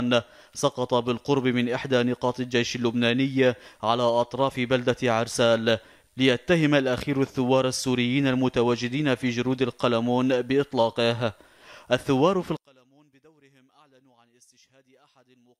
سقط بالقرب من إحدى نقاط الجيش اللبناني على أطراف بلدة عرسال ليتهم الأخير الثوار السوريين المتواجدين في جرود القلمون بإطلاقه الثوار في القلمون بدورهم أعلنوا عن استشهاد أحد